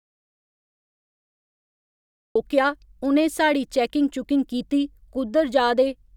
रोकेआ उ'नें साढ़ी चैकिंग चुकिंग कीती कुद्धर जा दे